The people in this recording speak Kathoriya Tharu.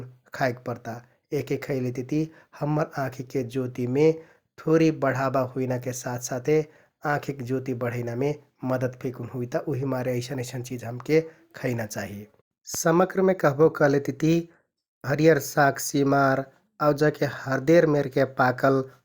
खाइक परता । यहके खैति तिति हम्मर आँखिके ज्योतिमे थोरि बढाबा हुइनाके साथ साथे आँखिक ज्योति बढैनामे मद्दत फेकुन हुइता तहिमारे अइसन अइसन चिज हमके खैना चाहि । समग्रमे कहबो कहलेतिति हरियर सागसिमार आउ जाके हरदेर मेरके पाकल